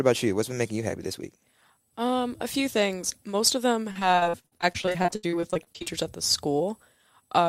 about you? What's been making you happy this week? Um, a few things. Most of them have actually had to do with like teachers at the school. Uh,